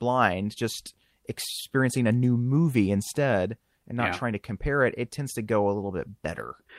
blind, just experiencing a new movie instead and not yeah. trying to compare it, it tends to go a little bit better.